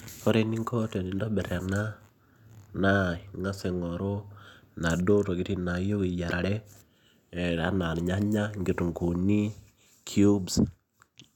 Ore eninko tenintabir ena naa ing'as aing'oru naduoo tokitin naayieu eyiarare enaa irnyanya, inkitunkuuni ,cubes